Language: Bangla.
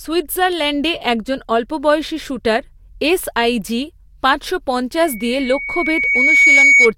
সুইৎজারল্যাণ্ডে একজন অল্পবয়সী শ্যুটার এসআইজি পাঁচশো পঞ্চাশ দিয়ে লক্ষ্যভেদ অনুশীলন